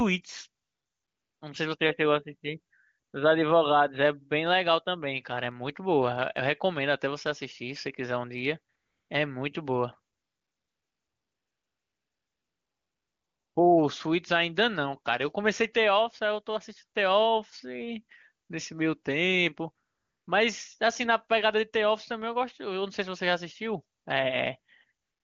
Suits. Não sei se você já chegou a assistir. Os Advogados é bem legal também, cara. É muito boa. Eu recomendo até você assistir se você quiser um dia. É muito boa. Pô, Suits ainda não, cara. Eu comecei The Office, aí eu tô assistindo The Office nesse meio tempo. Mas, assim, na pegada de The Office também eu gosto. Eu não sei se você já assistiu. É.